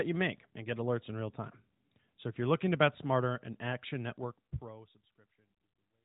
you make and get alerts in real time. So if you're looking to bet smarter, an Action Network Pro subscription is the way